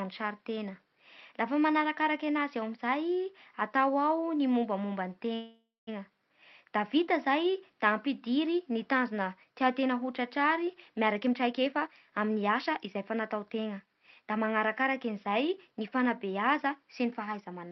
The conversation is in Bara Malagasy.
ny sarintegna, lafa manarakaraky azy amin'izay atao ao ny mombamomba antegna, da vita zay da ampidiry ny tanjona tiantegna ho tratrary miaraky amin'ny traikefa amin'ny asa izay efa nataontegna, da manarakarak'izay ny fanabeaza sy ny fahaizanao.